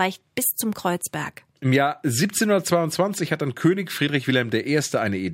reicht bis zum Kreuzberg. Im Jahr 1722 hat dann König Friedrich Wilhelm I. eine